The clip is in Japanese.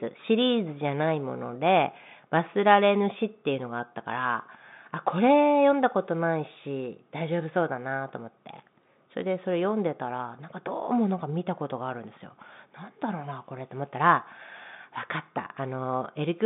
ズ、シリーズじゃないもので、スられぬ死っていうのがあったから、あ、これ読んだことないし、大丈夫そうだなと思って。それでそれ読んでたら、なんかどうもなんか見たことがあるんですよ。なんだろうな、これと思ったら、分かった。あの、エュク・